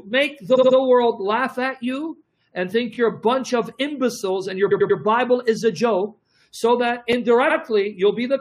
make the world laugh at you and think you're a bunch of imbeciles and your Bible is a joke, so that indirectly you'll be the